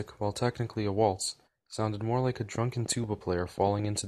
while technically a waltz, sounded more like a drunken tuba player falling into